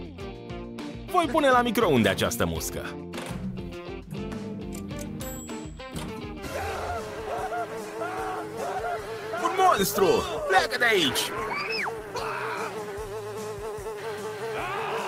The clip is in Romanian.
Voi pune la microunde această muscă. monstru! Pleacă de aici!